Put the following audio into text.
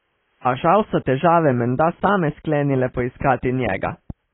A žal so težave menda same sklenile poiskati njega.